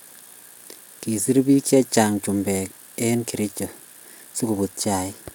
Kisir pik che chang chumbek en keericho si koput chaik